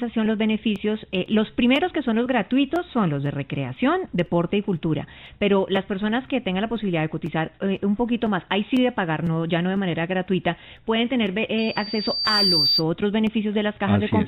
los beneficios, eh, los primeros que son los gratuitos son los de recreación, deporte y cultura, pero las personas que tengan la posibilidad de cotizar eh, un poquito más, ahí sí de pagar, no, ya no de manera gratuita, pueden tener eh, acceso a los otros beneficios de las cajas de